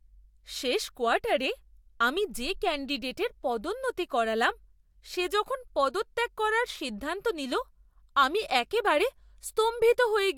শেষ কোয়ার্টারে আমি যে ক্যান্ডিডেটের পদোন্নতি করালাম, সে যখন পদত্যাগ করার সিদ্ধান্ত নিল, আমি একেবারে স্তম্ভিত হয়ে